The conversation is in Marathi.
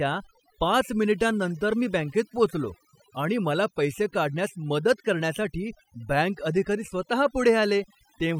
पाच मिनिटांनंतर मी बँकेत पोचलो आणि मला पैसे काढण्यास मदत करण्यासाठी बँक अधिकारी स्वतहा पुढे आले, तेव्हा